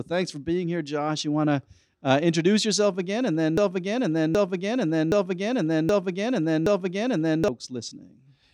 thanks for being here, Josh. You want to uh, introduce yourself again and then folks listening.